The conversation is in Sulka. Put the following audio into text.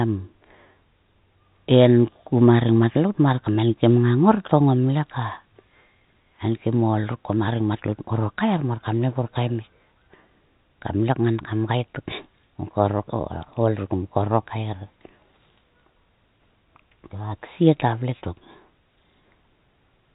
kam ku ma rengmat lout mar kmenkim ngang ngor to ngomle. Ka enkim o ool ruk mkor o kaer mor kamle kaimil. kamle kngan ka mgai tok he mkor o ool ruk mkor o kaer. A ksie ta vle tok.